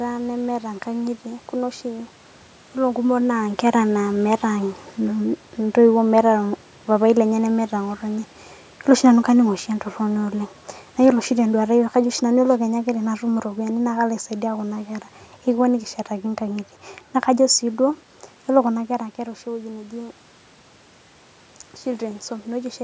kera nemeeta inkang'itie kuna oshi ore inkumok na nkera naa metaa intoiwuo meeta paapi lenye nemeeta ng'otonye. Ore nanu naa kaning' oshi entorono oleng' naa ore oshi tee duata aii kajo oshi nanu ore kenya ake tenatum iropinia na kalo aisaidia kuna kera. Nikishetaki inkngitie na kajo sii duo yiolo kuna kera keeta oshi eweji naji children's home ineweji oshi